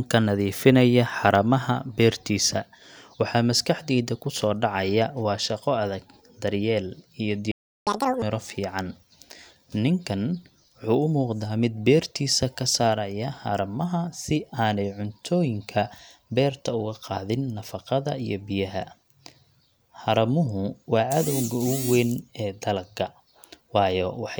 ka nadiifinaya haramaha beertiisa, waxa maskaxdayda ku soo dhacaya waa shaqo adag, daryeel iyo diyaar-garow miro fiican. Ninkan wuxuu u muuqdaa mid beertiisa ka saaraya haramaha si aanay cuntooyinka beerta uga qaadin nafaqada iyo biyaha. Haramuhu waa cadowga ugu weyn ee dalagga, waayo waxay